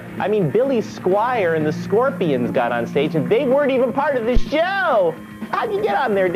I mean, Billy Squier and the Scorpions got on stage, and they weren't even part of the show. How'd you get on there,